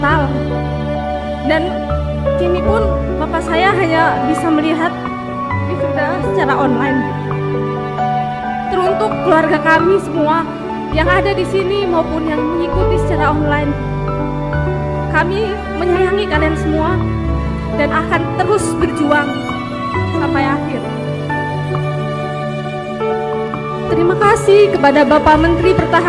total. Dan kini pun bapak saya hanya bisa melihat wisuda secara online. Teruntuk keluarga kami semua yang ada di sini maupun yang mengikuti secara online. Kami menyayangi kalian semua dan akan terus berjuang kasih kepada Bapak Menteri